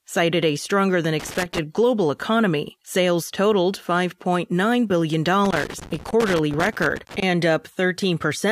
cited a stronger than expected global economy. Sales totaled $5.9 billion, a quarterly record, and up 13%